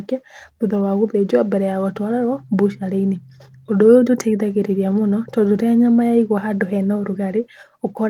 yake thutha wa gũthinjwo mbere a gũtwarwo mbucarĩ-inĩ. Ũndũ ũyũ nĩ ũteithagĩriria muno, tondũ rĩrĩa nyama yaigwo handũ hena ũrugarĩ